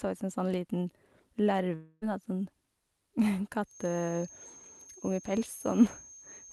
Så ut som en sånn liten larve, hun hadde sånn katteungepels sånn stakk